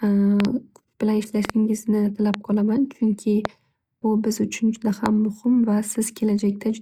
kuch bilan ishlashingizni tilab qolaman. Chunki bu biz uchun juda ham muhim va siz kelajakda